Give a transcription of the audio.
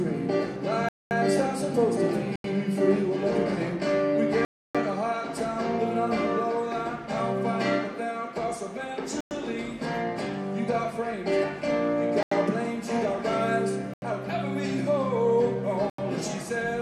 free. Life's not supposed to be. frames, you got got rhymes. she said,